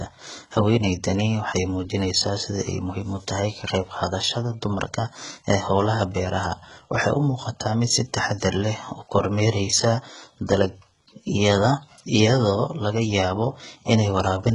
Haweeneydani waxay muujineysaa sida ay muhiim u tahay ka qayb qaadashada dumarka ee hawlaha beeraha. Waxay u muuqataa mid si taxaddar leh u kormeeraysa dalagyada, iyadoo laga yaabo inay waraabinayso,